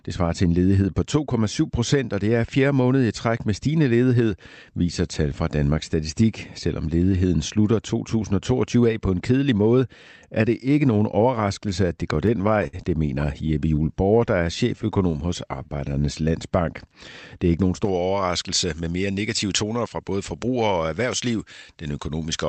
Det svarer til en ledighed på 2,7 procent, og det er fjerde måned i træk med stigende ledighed, viser tal fra Danmarks Statistik. Selvom ledigheden slutter 2022 af på en kedelig måde, er det ikke nogen overraskelse, at det går den vej, det mener Jeppe Borger, der er cheføkonom hos Arbejdernes Landsbank. Det er ikke nogen stor overraskelse med mere negative toner fra både forbrug forbruger og erhvervsliv. Den økonomiske opbremsning